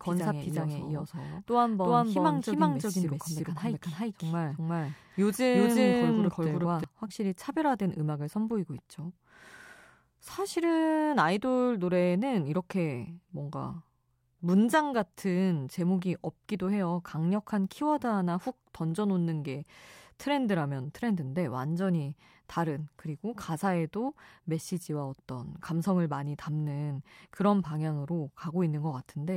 건사피장에 이어서 또 한 번 희망적인 메시지로 컴백한 하이키. 정말 요즘 걸그룹들과 확실히 차별화된 음악을 선보이고 있죠. 사실은 아이돌 노래는 이렇게 뭔가 문장 같은 제목이 없기도 해요. 강력한 키워드 하나 훅 던져놓는 게 트렌드라면 트렌드인데 완전히 다른 그리고 가사에도 메시지와 어떤 감성을 많이 담는 그런 방향으로 가고 있는 것 같은데